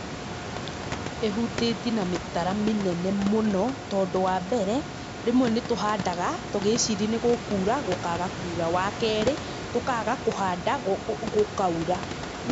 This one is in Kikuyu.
ĩhutĩtie na mĩtara mĩnene mũno, tondũ wambere, rĩmwe nĩtũhandaga, tũgĩciri nĩgũkura, wa kerĩ, tũkaga kũhanda gũkaura,